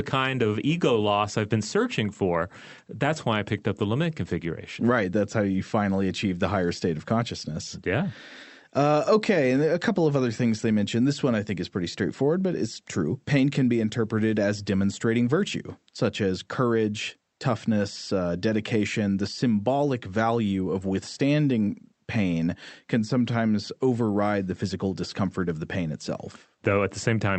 kind of ego loss I've been searching for. That's why I picked up the lament configuration. Right. That's how you finally achieve the higher state of consciousness. Yeah. Uh, okay, and a couple of other things they mentioned. This one I think is pretty straightforward, but it's true. Pain can be interpreted as demonstrating virtue, such as courage, toughness, uh, dedication, the symbolic value of withstanding pain can sometimes override the physical discomfort of the pain itself. Though at the same time,